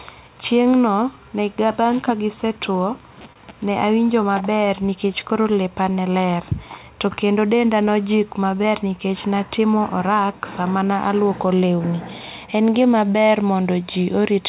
chieng'no bang' ka gisetwo to nawinjo maber nikech koro lepa ne ler to kendo denda ne ojik maber nikech ne atimo orak sama na aluoko lewni, en gimaber mondo ji orit